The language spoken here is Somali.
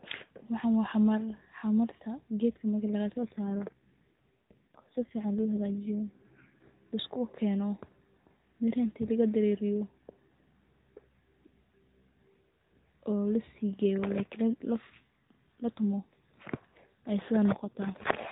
Wxan waa xamar, xamarta ged marki lagasosaro o sifican lohagajiyo liskukeno mirah intii lagadareriyo olasigeyo latumo ay sidan noqota.